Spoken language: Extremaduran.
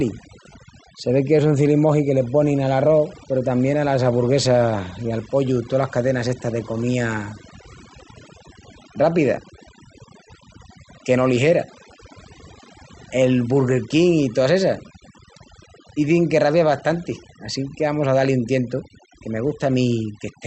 Se vei qu'es un cilimoji que le ponin al arrós peru tamién alas aburguesas i al pollu tolas cadenas estas de comía rápida, que no ligera. El Burger King i toas essas. Izin que ravia bastanti assinque amus a da-li un tientu que me gusta a mí que